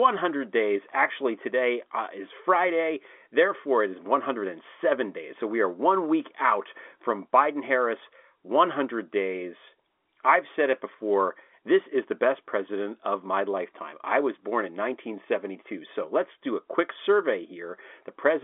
100 days. Actually, today uh, is Friday. Therefore, it is 107 days. So we are one week out from Biden Harris, 100 days. I've said it before. This is the best president of my lifetime. I was born in 1972, so let's do a quick survey here. The president